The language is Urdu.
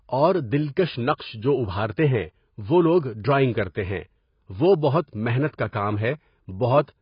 اور دِلکش نقش جو اُبھارتے ہیں وہ لوگ ڈرائنگ کرتے ہیں۔ وہ بہت محنت کا کام ہے۔ بہت